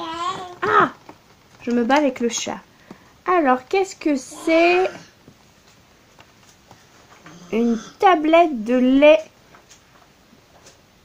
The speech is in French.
Ah je me bats avec le chat. Alors, qu'est-ce que c'est Une tablette de lait